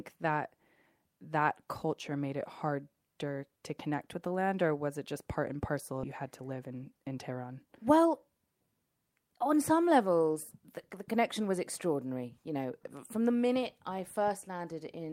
that that culture made it harder to connect with the land, or was it just part and parcel of you had to live in, in Tehran? Well, on some levels, the, the, connection was extraordinary. You know, from the minute I first landed in